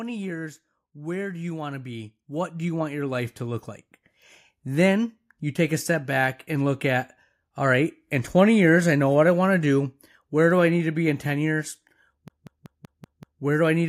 years where do you want to be? What do you want your life to look like? Then you take a step back and look at all right, in 20 years, I know what I want to do. Where do I need to be in 10 years? Where do I need